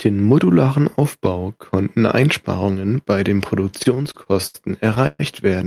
den modularen Aufbau konnten Einsparungen bei den Produktionskosten erreicht werden.